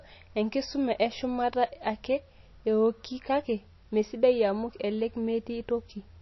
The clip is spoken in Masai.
enkisuma eshumata ake eoiki, kake mesidia amu elek metii toki.